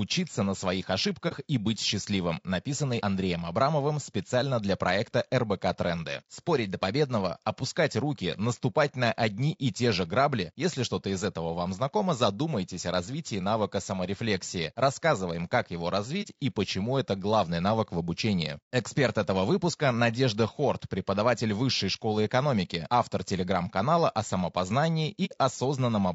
учиться на своих ошибках и быть счастливым», написанный Андреем Абрамовым специально для проекта РБК «Тренды». Спорить до победного, опускать руки, наступать на одни и те же грабли. Если что-то из этого вам знакомо, задумайтесь о развитии навыка саморефлексии. Рассказываем, как его развить и почему это главный навык в обучении. Эксперт этого выпуска Надежда Хорт, преподаватель Высшей школы экономики, автор телеграм-канала о самопознании и осознанном